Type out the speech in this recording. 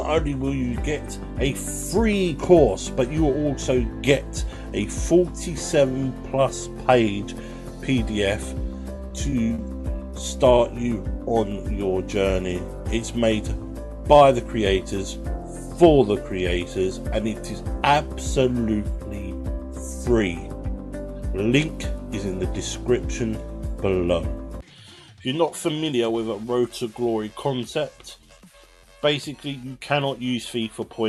only will you get a free course, but you will also get a 47 plus page PDF to start you on your journey. It's made by the creators for the creators and it is absolutely free. Link is in the description below. If you're not familiar with a road to glory concept, basically you cannot use FIFA